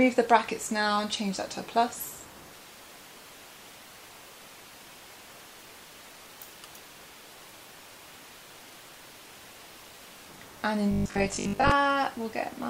the brackets now and change that to a plus. And integrating that, we'll get